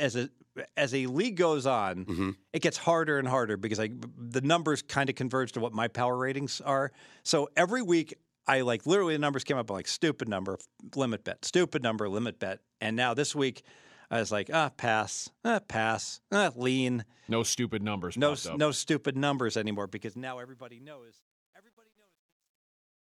as a as a league goes on, mm-hmm. it gets harder and harder because I the numbers kind of converge to what my power ratings are. So every week I like literally the numbers came up like stupid number limit bet, stupid number limit bet, and now this week I was like, ah, pass, ah, pass, ah, lean. No stupid numbers. No, no stupid numbers anymore because now everybody knows. Everybody knows DC is the